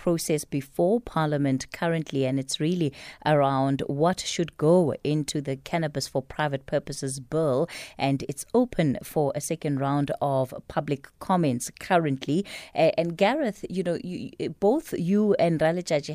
process before Parliament currently, and it's really around what should go into the Cannabis for Private Purposes Bill. And it's open for a second round of public comments currently. And Gareth, you know, you, both you and Rra Letjatji